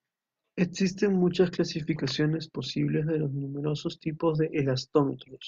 Existen muchas clasificaciones posibles de los numerosos tipos de elastómeros.